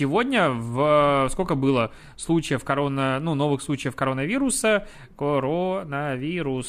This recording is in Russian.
сегодня в сколько было случаев корона, ну, новых случаев коронавируса? Коронавирус.